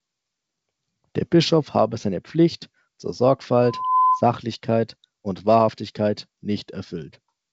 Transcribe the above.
Der Bischof habe seine „Pflicht zur Sorgfalt, Sachlichkeit und Wahrhaftigkeit“ nicht erfüllt.